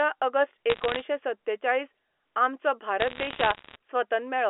August एकोणशें सत्तेचाळीस आमचो भारत देशा स्वतन मेळो.